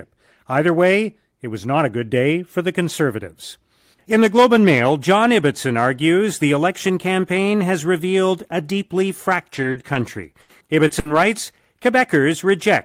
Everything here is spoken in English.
Either way, it was not a good day for the conservatives. In the Globe and Mail, John Ibbitson argues the election campaign has revealed a deeply fractured country. Ibbitson writes Quebecers reject